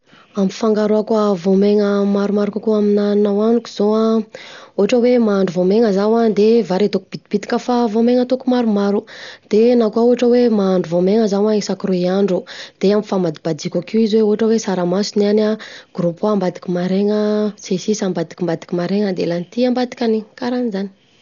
Ampifangaroako voamaina maromaro kokoa aminà hanina hoaniko zao an ohatra hoe: mahandro voamaina zaho an de vary ataoko bitibitika fa, voamaina ataoko maromaro de na koa ohatra hoe mahandro voamaina zaho isaky roy andro, de ampifamadibadeko akeo izy ohatra hoe: tsaramaso niany an gros poid ambadika maraina, tsiasisa ambadika ambadika maraina, de lanty ambadikla an'iny karanzany.